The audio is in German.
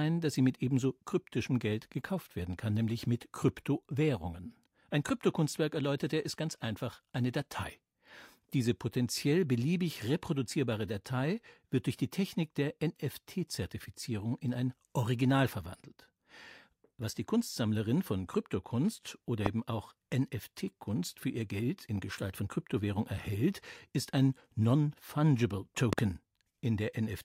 dass sie mit ebenso kryptischem Geld gekauft werden kann, nämlich mit Kryptowährungen. Ein Kryptokunstwerk, erläutert er, ist ganz einfach eine Datei. Diese potenziell beliebig reproduzierbare Datei wird durch die Technik der NFT-Zertifizierung in ein Original verwandelt. Was die Kunstsammlerin von Kryptokunst oder eben auch NFT-Kunst für ihr Geld in Gestalt von Kryptowährung erhält, ist ein Non-Fungible Token. In der